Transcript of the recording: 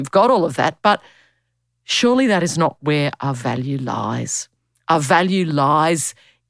you've got all of that, but Surely that is not where our value lies. Our value lies